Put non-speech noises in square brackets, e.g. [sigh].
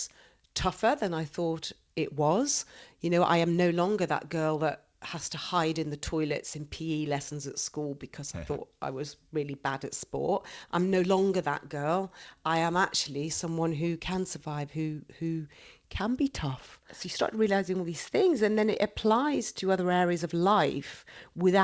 tougher than I thought it was. You know, I am no longer that girl that has to hide in the toilets in PE lessons at school because I [laughs] thought I was really bad at sport. I'm no longer that girl. I am actually someone who can survive, who who can be tough. So you start realizing all these things, and then it applies to other areas of life without